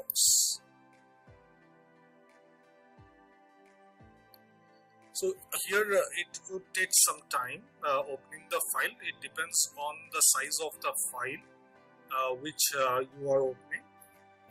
Docs so here uh, it would take some time uh, opening the file it depends on the size of the file uh, which you are opening